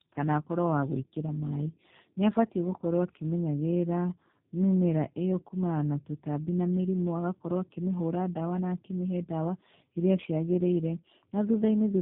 kana akorwo wagwĩkĩra maĩ, nĩ abatiĩ gũkorwo akĩmenyagĩrĩra mĩmera io kuumana na tũtambi, na mĩrĩmũ, agakorwo akĩmĩhũra ndawa na akĩmĩhe ndawa iria ciagĩrĩire, na thutha-inĩ